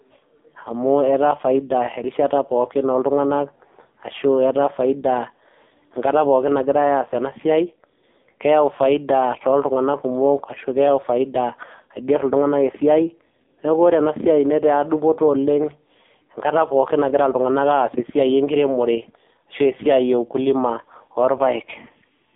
amu etaa faida erishata pookin ooltung'anak ashu etaa faida enkata pookin nagirai aas ena siai, keyau faida toltung'anak kumok ashu keyau faida aiger iltung'anak esiai. Neeku ore ena siai netaa dupoto oleng' enkata pookin nagira iltung'anak aas esiai enkiremore ashu esiai e ukulima oorpaek.